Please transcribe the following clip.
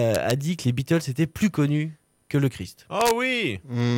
euh, a dit que les Beatles étaient plus connus que le Christ. Oh oui hmm.